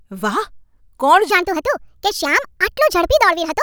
વાહ! કોણ જાણતું હતું કે શ્યામ આટલો ઝડપી દોડવીર હતો?